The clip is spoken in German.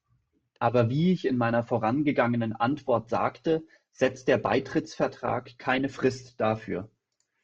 Aber wie ich in meiner vorangegangenen Antwort sagte, setzt der Beitrittsvertrag keine Frist dafür.